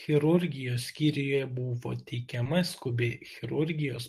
Chirurgijos skyriuje buvo teikiama skubi chirurgijos